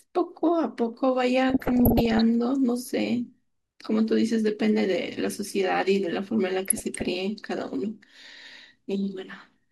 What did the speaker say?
poco a poco vaya cambiando, no sé. Como tú dices, depende de la sociedad y de la forma en la que se críe cada uno. Y bueno,